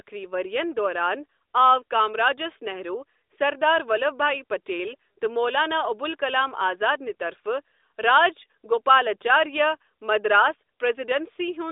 ٲخٕری ؤرِ یَن دوران آو کامراجس نہرو، سردار ولبھ بھاٲی پٹیل، تہٕ مولانا ابوالکلام آزادَنہِ طرفہٕ راجگوپالاچاریہ مدراس پریذیڈنسی ہُنٛد